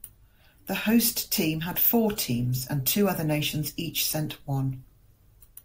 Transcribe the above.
The host team had four teams, and two other nations each sent one.